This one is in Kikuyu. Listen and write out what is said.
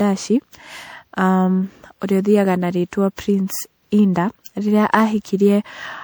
ndaci ũrĩa ũthiaga na rĩtwa Prince Indah, rĩrĩa ahikirie